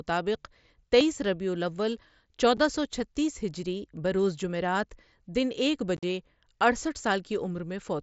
بمطابق تئیس ربیع الاول چودہ سو چھتیس ہجری بروز جمعرات دِن ایک بجے، اڑسٹھ سال کی عمر میں فوت